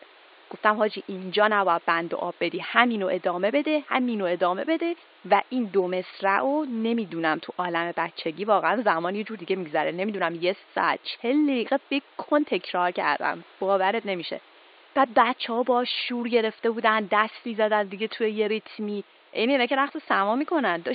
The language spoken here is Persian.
گفتم حاجی اینجا نباید بند و آب بدی همینو ادامه بده همینو ادامه بده و این دو مصرع رو نمیدونم تو عالم بچگی واقعا زمان یه جور دیگه میگذره نمیدونم یه ساعت چهل دقیقه بکن تکرار کردم باورت نمیشه بعد بچه ها با شور گرفته بودن دست میزدن دیگه توی یه ریتمی این که رقص سما میکنن